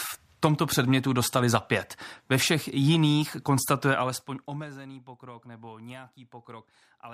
tomto předmětu dostali za pět. Ve všech jiných konstatuje alespoň omezený pokrok nebo nějaký pokrok, ale